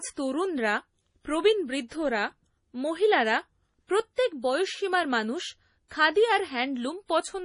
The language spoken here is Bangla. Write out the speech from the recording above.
তরুণরা, প্রবীণ বৃদ্ধরা, মহিলারা প্রত্যেক বয়সসীমার মানুষ খাদি আর হ্যান্ডলুম পছন্দ